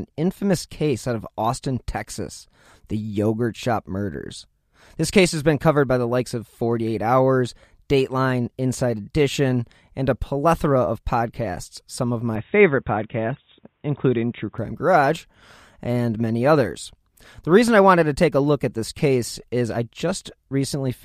an infamous case out of Austin, Texas the Yogurt Shop Murders. This case has been covered by the likes of 48 Hours, Dateline, Inside Edition, and a plethora of podcasts, some of my favorite podcasts, including True Crime Garage, and many others. The reason I wanted to take a look at this case is I just recently